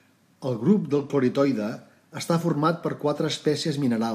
El grup del cloritoide està format per quatre espècies minerals.